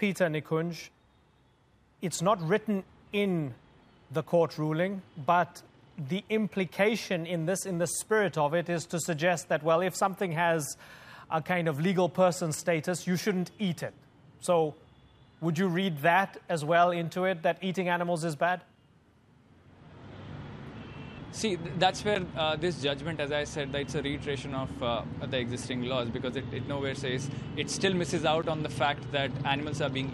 PETA Nikunj, it's not written in the court ruling, but the implication in this, in the spirit of it, is to suggest that, well, if something has a kind of legal person status, you shouldn't eat it. So would you read that as well into it, that eating animals is bad? See, that's where uh, this judgment, as I said, that it's a reiteration of uh, the existing laws because it, it, nowhere says it still misses out on the fact that animals are being